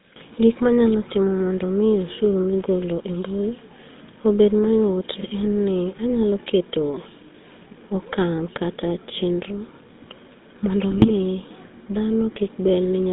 Gik manyalo timo mondo mi obed mayot en ni anyalo keto okang' kata chenro, mondo mi dhano kik bed ni